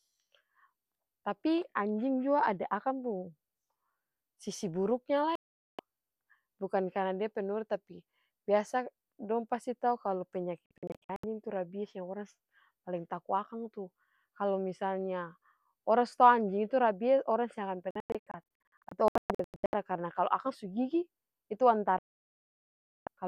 tapi anjing jua ada akang pung sisi buruknya lai bukan karna dia penurut tapi biasa dong pasti tau kalu penyaki-penyaki anjing tuh rabies yang oarang paleng taku akang itu, kalu misalnya orang su tau anjing itu rabies orang seng parna dekat atau orang jaga jarak karna kalu akang su gigi itu antara kalu